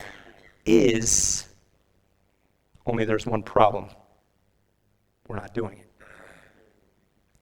is, only there's one problem we're not doing it.